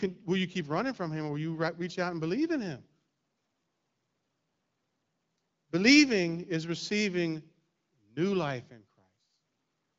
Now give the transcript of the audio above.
will you keep running from him or will you reach out and believe in him? Believing is receiving new life in Christ.